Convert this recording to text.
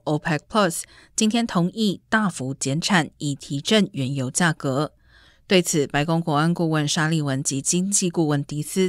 OPEC Plus 今天同意大幅减产，以提振原油价格。对此，白宫国安顾问沙利文及经济顾问迪斯